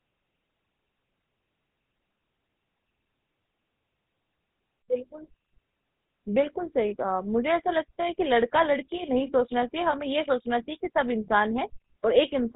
बिल्कुल बिल्कुल सही कहा मुझे ऐसा लगता है कि लड़का लड़की नहीं सोचना चाहिए हमें ये सोचना चाहिए कि सब इंसान है और एक इंसान